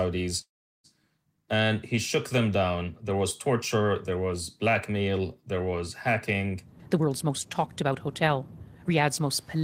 Saudis. And he shook them down. There was torture, there was blackmail, there was hacking, the world's most talked about hotel, Riyadh's most